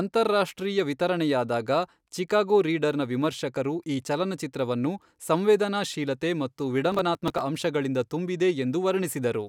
ಅಂತರರಾಷ್ಟ್ರೀಯ ವಿತರಣೆಯಾದಾಗ, ಚಿಕಾಗೋ ರೀಡರ್ನ ವಿಮರ್ಶಕರು ಈ ಚಲನಚಿತ್ರವನ್ನು ಸಂವೇದನಾಶೀಲತೆ ಮತ್ತು ವಿಡಂಬನಾತ್ಮಕ ಅಂಶಗಳಿಂದ ತುಂಬಿದೆ ಎಂದು ವರ್ಣಿಸಿದರು.